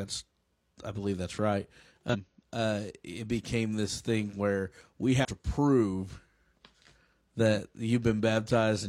that's, I believe that's right. uh, it became this thing where we have to prove that you've been baptized and